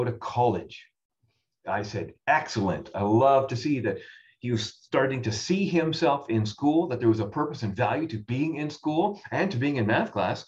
to college. I said, excellent. I love to see that he was starting to see himself in school, that there was a purpose and value to being in school and to being in math class.